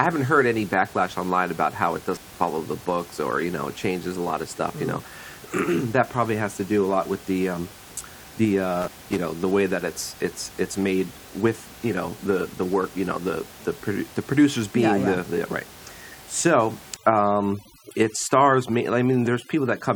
haven't heard any backlash online about how it doesn't follow the books or you know it changes a lot of stuff. Mm-hmm. You know that probably has to do a lot with the. Um, the uh, know the way that it's it's it's made with you know the the work you know the the produ- the producers being yeah, yeah. the the right so um, it stars me. I mean, there's people that come